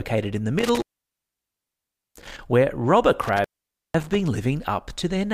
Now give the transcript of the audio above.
located in the where robber been living up to their